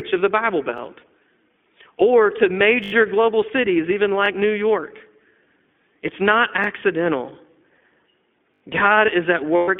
of the Bible Belt or to major global cities, even like New York. It's not accidental. God is at work.